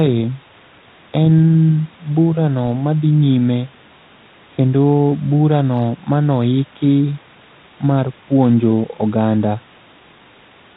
kae en burano madhi nyime kendo burano manoiki mar puonjo oganda.